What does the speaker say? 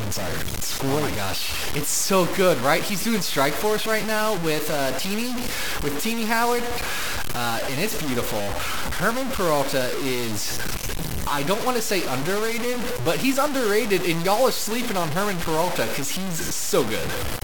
art. It's great. Oh my gosh, it's so good, right? He's doing Strike Force right now with uh, Tini, with Tini Howard, uh, and it's beautiful. Germán Peralta is I don't want to say underrated, but he's underrated, and y'all are sleeping on Germán Peralta because he's so good.